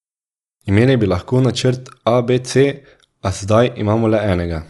Imeli bi lahko načrt a, b, c, a zdaj imamo le enega.